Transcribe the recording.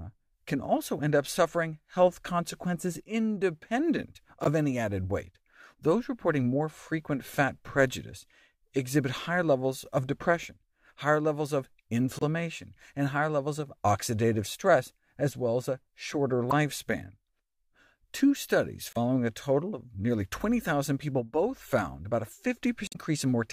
can also end up suffering health consequences independent of any added weight. Those reporting more frequent fat prejudice exhibit higher levels of depression, higher levels of inflammation, and higher levels of oxidative stress, as well as a shorter lifespan. Two studies following a total of nearly 20,000 people both found about a 50% increase in